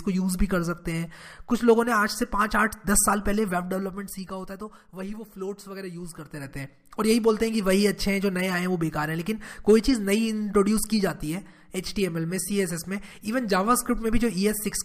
इसको यूज़ भी कर सकते हैं कुछ लोगों ने आज से पाँच आठ दस साल पहले वेब डेवलपमेंट सीखा होता है तो वही वो फ्लोट्स वगैरह यूज़ करते रहते हैं और यही बोलते हैं कि वही अच्छे हैं जो नए आए हैं वो बेकार हैं लेकिन कोई चीज़ नई इंट्रोड्यूस की जाती है एच में सी में इवन जावास्क्रिप्ट में भी जो ई एस सिक्स